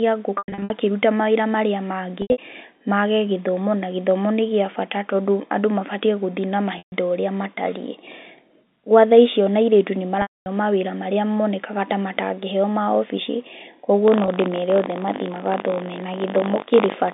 ngũ kana makĩruta mawĩra marĩa mangĩ ,maage gĩthomo na gĩthomo nĩ gĩa bata tondũ andũ mabatiĩ gũthiĩ na mahinda ũrĩa matariĩ. gwa thaa ici ona airĩtu nĩmaraheeo mawĩra marĩa moonekaga ta matangĩheeo ma obici koguo no ndĩmeere othe mathiĩ magathoome na gĩthoomo kĩrĩ bata